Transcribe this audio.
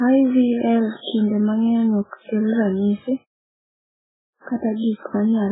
IVL kinde mang’eny ok kel ranyisi kata gik ma nyalo